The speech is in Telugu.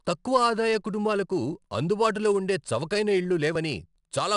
తక్కువ ఆదాయ కుటుంబాలకు అందుబాటులో ఉండే చవకైన ఇళ్ళు లేవని చాలా